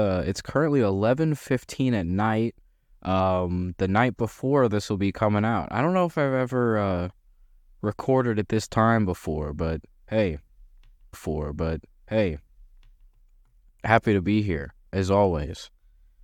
uh it's currently 11:15 at night. Um the night before this will be coming out. I don't know if I've ever uh recorded at this time before, but hey, happy to be here as always.